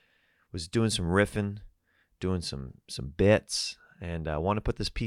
Was doing some riffing, doing some some bits, and I want to put this piece